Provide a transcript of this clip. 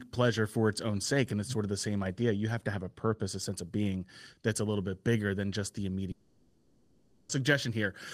pleasure for its own sake. And it's sort of the same idea. You have to have a purpose, a sense of being that's a little bit bigger than just the immediate suggestion here.